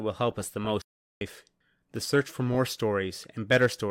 will help us the most life. The search for more stories and better stories,